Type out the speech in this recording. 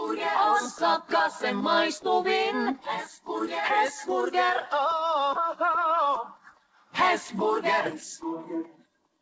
on se maistuvin. Hesburger. Hesburger. oh, oh, oh. Hesburgers.